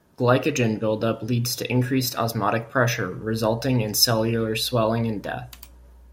Glycogen buildup leads to increased osmotic pressure resulting in cellular swelling and death.